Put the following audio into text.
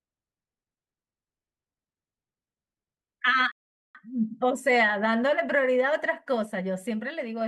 Ah, o sea, dándole prioridad a otras cosas, yo siempre le digo